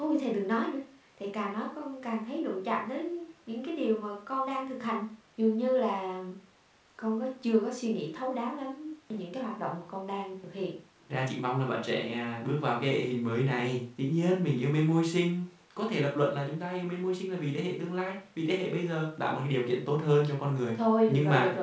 thôi thầy đừng nói nữa thầy càng nói con càng thấy đụng chạm tới những cái điều mà con đang thực hành dường như là con có chưa có suy nghĩ thấu đáo lắm những cái hoạt động con đang thực hiện ra chị mong là bạn trẻ à, bước vào cái hệ hình mới này dĩ nhiên mình yêu mến môi sinh có thể lập luận là chúng ta yêu mến môi sinh là vì thế hệ tương lai vì thế hệ bây giờ tạo một cái điều kiện tốt hơn cho con người thôi được nhưng rồi, mà được